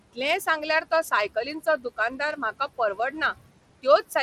कितलेंय सांगल्यार तो सायकलींचो दुकानदार म्हाका परवडना त्योच